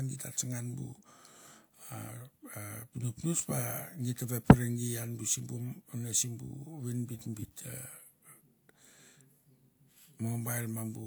gi ta tsanga bu a a pnopnots va git ve pere gi ian simbu ven bitbit, mobile ma bu